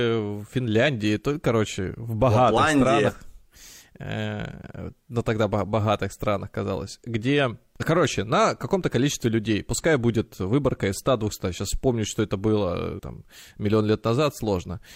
в Финляндии, то ли, короче, в богатых Лапландия. странах. Э, но ну, тогда богатых странах казалось, где, короче, на каком-то количестве людей, пускай будет выборка из 100-200, сейчас вспомню, что это было э, там миллион лет назад, сложно.